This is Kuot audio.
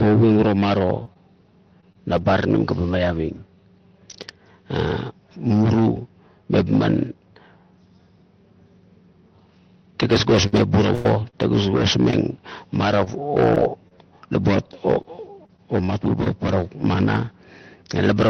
ouveng uro maro na baranim ga aba aving. Mumuru eba man, te gosgos meng burap o le gosgosmeng marap o la buat o matmeba barak ana, aba